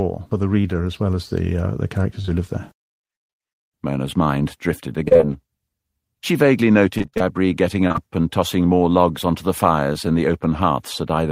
for the reader as well as the uh, the characters who live there. Mona's mind drifted again. She vaguely noted Gabri getting up and tossing more logs onto the fires in the open hearths at either